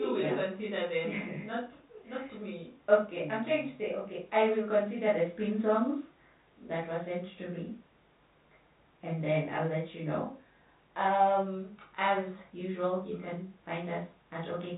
will yeah. consider them, not not me. Okay, mm. I'm trying to mm. say okay. I will consider the spin songs that were sent to me and then I'll let you know. Um, as usual, you can find us at